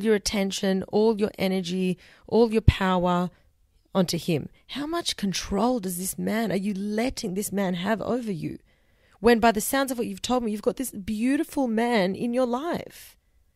your attention all your energy all your power onto him how much control does this man are you letting this man have over you when by the sounds of what you've told me you've got this beautiful man in your life